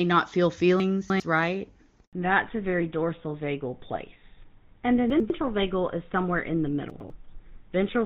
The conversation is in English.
not feel feelings, right? That's a very dorsal vagal place. And then ventral vagal is somewhere in the middle. Ventral